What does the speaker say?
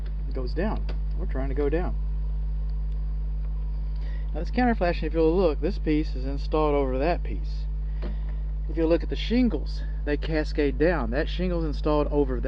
goes down. We're trying to go down. Now this flashing. if you'll look, this piece is installed over that piece. If you look at the shingles, they cascade down. That shingle's installed over